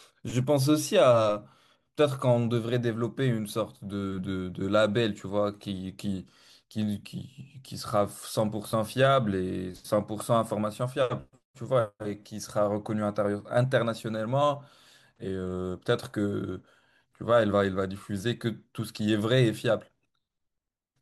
Je pense aussi à peut-être qu'on devrait développer une sorte de, de, de label, tu vois, qui, qui, qui, qui, qui sera 100% fiable et 100% information fiable, tu vois, et qui sera reconnu intérieu- internationalement. Et euh, peut-être que, tu vois, elle va, elle va diffuser que tout ce qui est vrai et fiable.